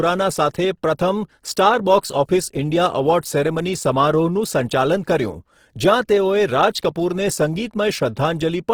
ખુરાના સાથે પ્રથમ 'Star Box Office India award ceremony' સમારોહનું સંચાલન કર્યું, જ્યાં તેઓએ રાજ કપૂરને સંગીતમય શ્રદ્ધાંજલિ